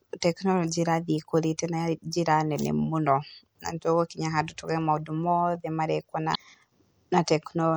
tekinoronjĩ nĩ ĩrathiĩ ĩkũrĩte na njĩra nene mũno, na nĩ tũgũkinya handũ tuuge maũndũ mothe marekwo na na tekinoronjĩ